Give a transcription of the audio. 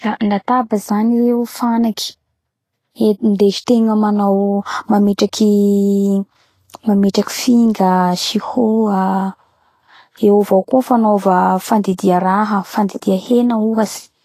da ny latabatsy zany fanaky indesitegna manao mametrakymametraky finga sihoa; eo avao koa fanaova fandidiha raha fandidia hena ohatsy